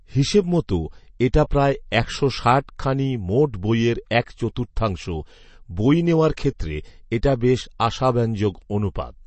হিসেবমত এটা প্রায় একশো ষাটখানি মোট বইয়ের এক চতুর্থাংশ, বই নেওয়ার ক্ষেত্রে এটা বেশ আশাব্যঞ্জক অনুপাত